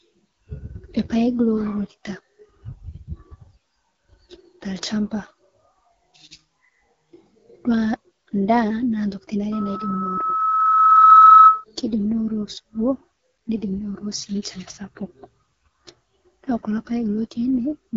lpaek lounota ta lchambaa dua ndaa naa ntokitin aare naidiim nouroo. Keidiim neuroo suwoo neidiim neuroo sii nchaan sapuk. Kaa kuloo ilpaek lotii ene